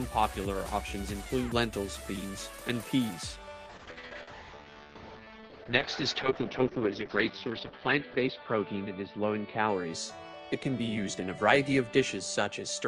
popular options include lentils, beans, and peas. Next is tofu. Tofu is a great source of plant-based protein and is low in calories. It can be used in a variety of dishes such as